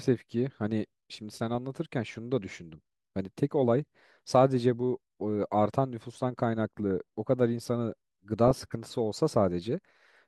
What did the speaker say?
ki hani şimdi sen anlatırken şunu da düşündüm. Hani tek olay sadece bu e, artan nüfustan kaynaklı o kadar insanı gıda sıkıntısı olsa sadece